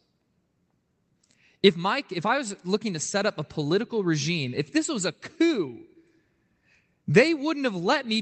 If, my, if I was looking to set up a political regime, if this was a coup, they wouldn't have let me